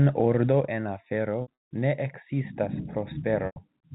ordo en afero ne ekzistas prospero.